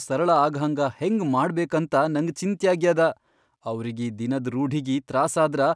ಸರಳ ಆಗಹಂಗ ಹೆಂಗ್ ಮಾಡ್ಬೇಕಂತ ನಂಗ್ ಚಿಂತ್ಯಾಗ್ಯಾದ. ಅವ್ರಿಗಿ ದಿನದ್ ರೂಢಿಗಿ ತ್ರಾಸಾದ್ರ